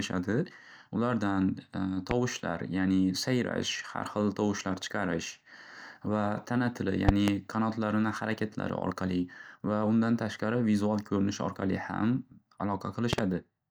qilishadi ulardan tovushlar yani sayrash xar xil tovushlar chiqarish va tana tili yani qanotlarini xarakatlari orqali va undan tashqari vizual ko'rinish orqali ham aloqa qilishadi.